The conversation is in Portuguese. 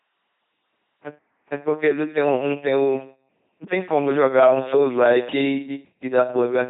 É porque não tem, um, não tem, o, não tem como jogar um Souls-like e, e, e dar boas